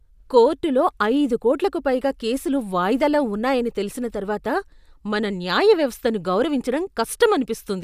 కోర్టులో అయిదు కోట్లకు పైగా కేసులు వాయిదాలో ఉన్నాయని తెలిసిన తర్వాత మన న్యాయ వ్యవస్థను గౌరవించడం కష్టం అనిపిస్తుంది.